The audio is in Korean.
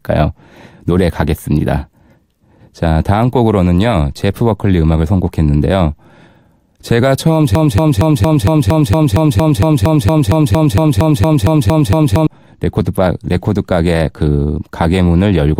노래 가겠습니다. 자, 다음 곡으로는요. 제프 버클리 음악을 선곡했는데요. 제가 처음 제프 레코드 바, 레코드 가게 그 가게 문을